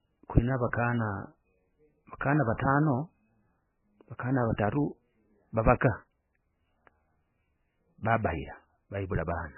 kuli na vakana vakana vatano vakana vataru, vavaka vabahira va yibula